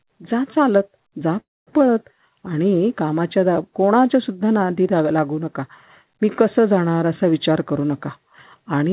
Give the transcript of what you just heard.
जा चालत जा पळत आणि कामाच्या दा कोणाच्यासुद्धा नादी लागू नका मी कसं जाणार असा विचार करू नका आणि